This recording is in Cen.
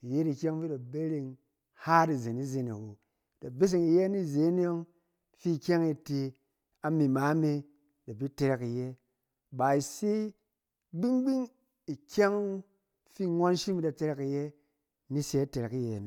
iyet ikyeng fi ida bereng harizen-izen awo. Ida beseng iyɛ ni izen e yɔng fi ikyɛng e te, amima me ida bi iterek iyɛ. Ba ise gving-gbing ikyɛng fi nghɔn shim ida fɛ rɛk iyɛ nisɛ itɛrɛk iyɛ